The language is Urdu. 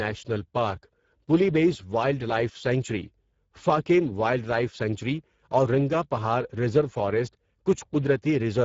national park, Pulie Badze wildlife sanctuary, Fakim wildlife sanctuary اور رنگاپہار ریزرو فاریسٹ کچھ قدرتی ریزرو